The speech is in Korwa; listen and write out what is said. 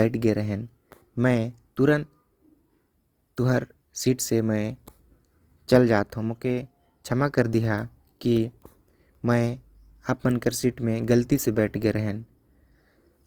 बैठ गए। रहेन सीट से चल जात हो मोके क्षमा कर दहिया। की मै आप मन के सीट में गलती से बैठ गए रहेन।